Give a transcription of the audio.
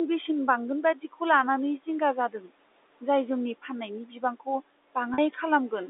बेसेन बांगोनबादिखौ लानानै जिंगा जादों, जाय जोंनि फाननायनि बिबांखौ बाङाइ खालामगोन।